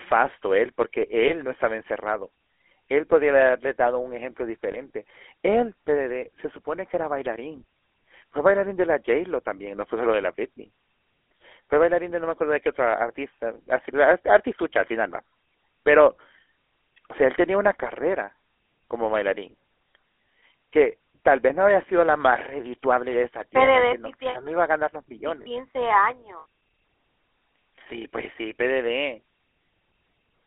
nefasto él, porque él no estaba encerrado. Él podría haberle dado un ejemplo diferente. Él, PDD, se supone que era bailarín. Fue bailarín de la J-Lo también, no fue solo de la Britney. Fue bailarín de no me acuerdo de qué otra artista, artistucha al final va. Pero, o sea, él tenía una carrera como bailarín que tal vez no había sido la más redituable de esa tierra, PDD, que no iba a ganar los millones. 15 años. Sí, pues sí, PDD.